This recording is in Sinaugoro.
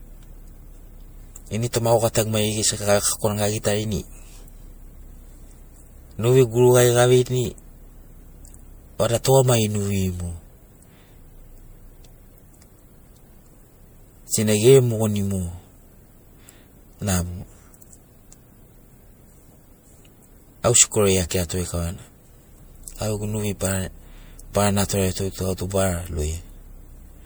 ini toma au gatagu maigeri gesi avekakoni agitarini nuvi gurugari aveini vada tugamagi nuviri mogo senagi gere mogoni mogo namo au sikuli ai atoreto kavana au gegu nuvi barana atoreato autu bara loea